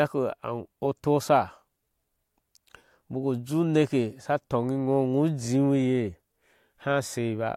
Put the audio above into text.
neko otosha ubaku jeeh unuae sha togi ŋgo inŋo ujinoiye a shei ba